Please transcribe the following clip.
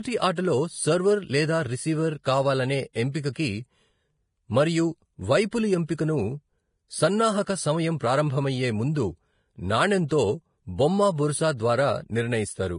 ఆటలో సర్వర్ లేదా రిసీవర్ కావాలనే ఎంపిక కి మరియు వైపులు ఎంపికను సన్నాహక సమయం ప్రారంభమయ్యే ముందు నాణెం తో బొమ్మ బొరుసా ద్వారా నిర్ణయిస్తారు.